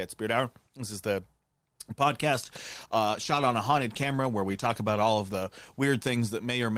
Cat Spirit Hour. This is the podcast uh, shot on a haunted camera where we talk about all of the weird things that may or